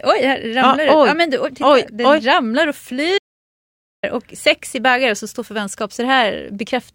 oj, här ah, ramlar ah, oj. Ja, men du, titta, oj, Den oj. ramlar och flyger här. Och sex i bägare som står för vänskap. Så det här bekräftar